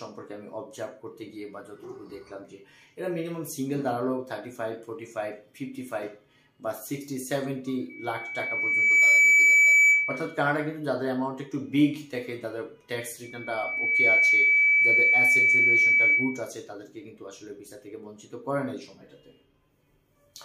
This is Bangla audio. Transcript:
সম্পর্কে আমি অবজার্ভ করতে গিয়ে বা যতটুকু দেখলাম যে এরা মিনিমাম সিঙ্গেল দাঁড়ালো thirty five forty five fifty five বা সিক্সটি সেভেন্টি লাখ টাকা পর্যন্ত তারা কিন্তু দেখায় অর্থাৎ কানাডা কিন্তু যাদের অ্যামাউন্ট একটু বিগ দেখে তাদের ট্যাক্স রিটার্নটা ওকে আছে যাদের অ্যাসেট ভ্যালুয়েশনটা গুড আছে তাদেরকে কিন্তু আসলে ভিসা থেকে বঞ্চিত করে না এই সময়টাতে